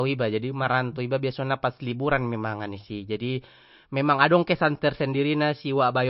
iba jadi maranto iba pas liburan mei mangan i si jadi memang adong kesan tersendirina si uwak bayok